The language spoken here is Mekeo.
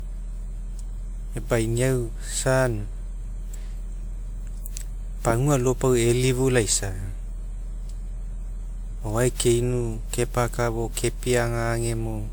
epeniau, "son eoma, pagua alo pau elifu laisa eoma, o'oae keinu kepakafo'o kepiaga agemo,